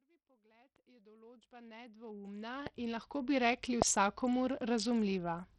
prvi pogled je določba nedvoumna in lahko bi rekli vsakomur razumljiva.